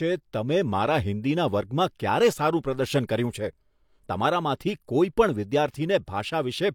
છે, તમે મારા હિન્દીના વર્ગમાં ક્યારે સારું પ્રદર્શન કર્યું છે? તમારામાંથી કોઈ પણ વિદ્યાર્થીને ભાષા વિશે